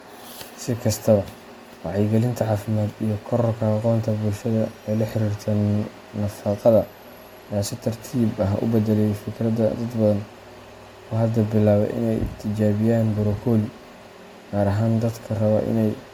Si kastaba, wacyigelinta caafimaad iyo kororka aqoonta bulshada ee la xiriirta nafaqada ayaa si tartiib ah u beddelay fikradda dad badan oo hadda bilaabay in ay tijaabiyaan brokoli, gaar ahaan dadka raba in ay